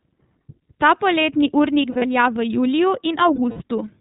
Ta poletni urnik velja v juliju in avgustu.